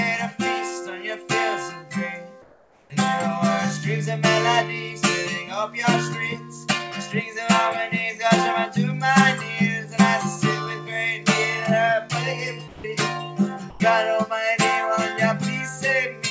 a feast on your fields of green. And there were streams of melodies filling up your streets, strings of harmonies gushing to my knees, and I sit with great need and I put it